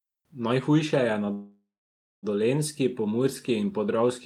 Najhujše je na dolenjski, pomurski in podravski